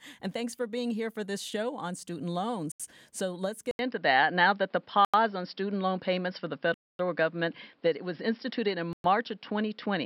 And thanks for being here for this show on student loans. So let's get into that. Now that the pause on student loan payments for the federal government that it was instituted in March of 2020,